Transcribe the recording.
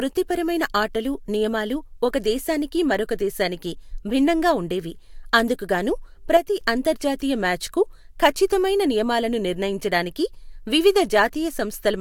వృత్తిపరమైన ఆటలు నియమాలు ఒక దేశానికి మరొక దేశానికి భిన్నంగా ఉండేవి, అందుకుగాను ప్రతి అంతర్జాతీయ మ్యాచ్కు ఖచ్చితమైన నియమాలను నిర్ణయించడానికి వివిధ జాతీయ సంస్థల